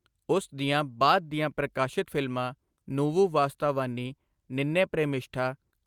ਉਸ ਦੀਆਂ ਬਾਅਦ ਦੀਆਂ ਪ੍ਰਕਾਸ਼ਿਤ ਫ਼ਿਲਮਾਂ ਨੂਵੁ ਵਾਸਤਾਵਾਨੀ, ਨਿੰਨੇ ਪ੍ਰੇਮਿਸ਼ਠਾ